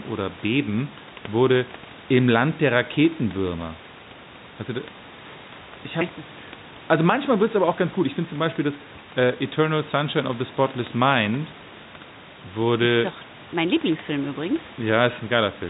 oder Beben, wurde Im Land der Raketenwürmer. Also ich hab, also manchmal wird es aber auch ganz gut. Ich finde zum Beispiel, das äh, Eternal Sunshine of the Spotless Mind wurde. Das ist doch mein Lieblingsfilm übrigens. Ja, ist ein geiler Film.